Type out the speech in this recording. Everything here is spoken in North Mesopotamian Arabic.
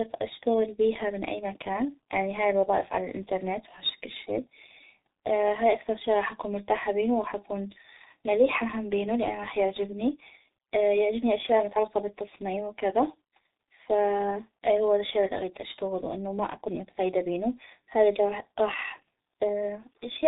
اطيق اشتغل بيها من اي مكان يعني هاي الوضائف على الإنترنت وهشكل شي هاي أكثغ شي غاح أكون مرتاحة بينو وغاح اكون مليحة هم بينو لأن غاح يعجبني يعجبني أشياء متعلقة بالتصميم وكذا ف اي هو هذا الشي الي اغيد اشتغلو انو ما اكون متقيدة بينو هذي الي غاح الأشياء